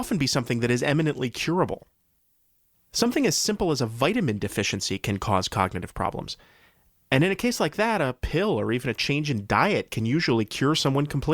often be something that is eminently curable. Something as simple as a vitamin deficiency can cause cognitive problems. And in a case like that, a pill or even a change in diet can usually cure someone